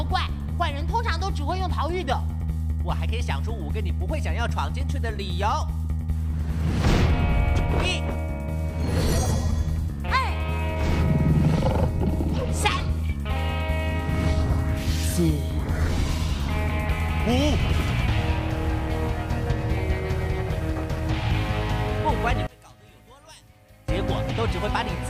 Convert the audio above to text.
怪，坏人通常都只会用逃狱的。我还可以想出五个你不会想要闯进去的理由。一、二、三、四、五。不管你会搞得有多乱，结果都只会把你